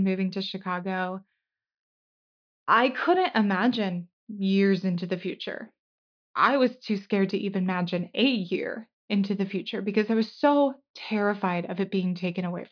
moving to Chicago, I couldn't imagine years into the future. I was too scared to even imagine a year into the future because I was so terrified of it being taken away